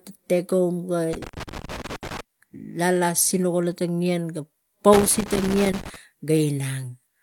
tang tegaum ga las las ula la tang e ga poisi tang ien ga inang,